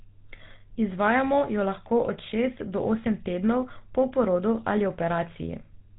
Izvajamo jo lahko od šest do osem tednov po porodu ali operaciji.